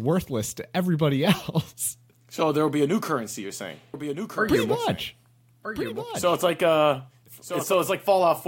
worthless to everybody else. So there will be a new currency. You're saying? Pretty much. So it's like uh, it's, so it's like Fallout